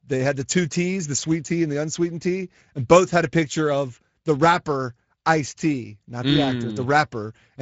they had the two teas, the sweet tea and the unsweetened tea, and both had a picture of the rapper Ice-T, not the mm. actor, the mm. rapper.